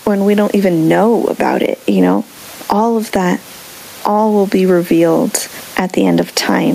when we don't even know about it, you know. All of that all will be revealed at the end of time